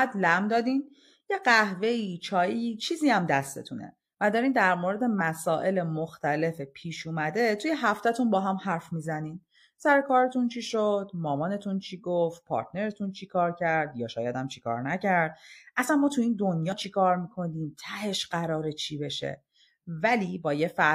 لم دادین یه قهوه‌ای چایی چیزی هم دستتونه و دارین در مورد مسائل مختلف پیش اومده توی هفتهتون با هم حرف میزنین سر کارتون چی شد مامانتون چی گفت پارتنرتون چی کار کرد یا شاید هم چی کار نکرد اصلا ما تو این دنیا چی کار میکنیم تهش قراره چی بشه ولی با یه فرق